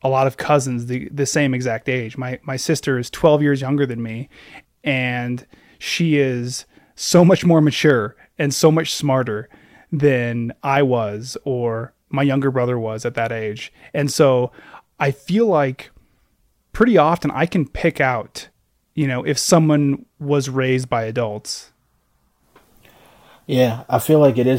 a lot of cousins the, the same exact age. My my sister is 12 years younger than me, and she is so much more mature and so much smarter than I was or my younger brother was at that age. And so I feel like pretty often I can pick out you know, if someone was raised by adults. Yeah, I feel like it is